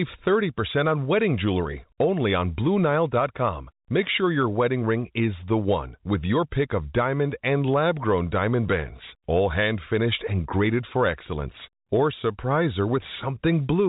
30% on wedding jewelry, only on Bluenile.com. Make sure your wedding ring is the one with your pick of diamond and lab grown diamond bands, all hand finished and graded for excellence. Or surprise her with something blue